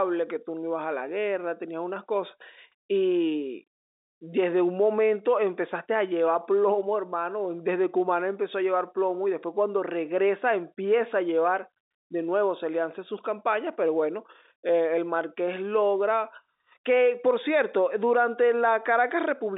que tú no ibas a la guerra, tenías unas cosas. Y desde un momento empezaste a llevar plomo, hermano, desde Cumana empezó a llevar plomo y después cuando regresa empieza a llevar de nuevo, se le sus campañas, pero bueno, eh, el marqués logra que, por cierto, durante la Caracas